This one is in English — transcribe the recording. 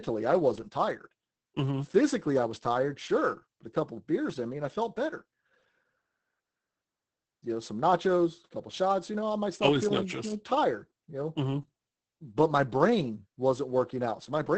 I wasn't tired. Mm-hmm. Physically, I was tired, sure, but a couple of beers in me and I felt better. You know, some nachos, a couple shots, you know, I might start Always feeling you know, tired, you know. Mm-hmm. But my brain wasn't working out. So my brain